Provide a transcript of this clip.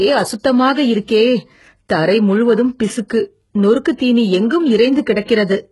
அசுத்தமாக இருக்கே, தரை முழுவதும் பிசுக்கு, நொறுக்கு தீனி எங்கும் இரைந்து கிடக்கிறது